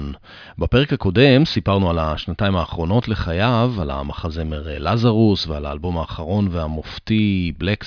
בפרק הקודם סיפרנו על השנתיים האחרונות לחייו, על המחזמר אה, לזרוס ועל האלבום האחרון והמופתי